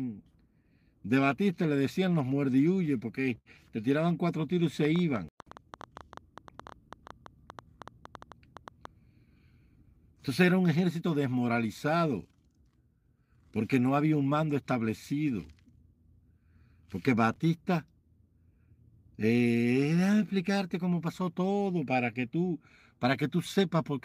de Batista le decían los muerde y huye porque te tiraban cuatro tiros y se iban. Entonces era un ejército desmoralizado porque no había un mando establecido. Porque Batista eh, déjame explicarte cómo pasó todo para que tú, para que tú sepas por qué